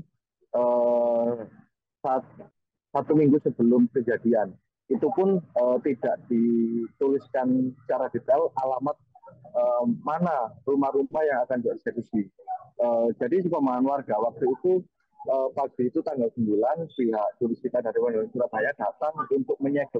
uh, saat satu minggu sebelum kejadian. Itu pun uh, tidak dituliskan secara detail alamat uh, mana rumah-rumah yang akan dieksekusi. Uh, jadi pemahaman warga waktu itu uh, pagi itu tanggal 9 pihak turis kita dari Wanyar Surabaya datang untuk menyegel